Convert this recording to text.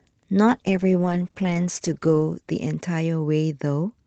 not everyone plans to go the entire way though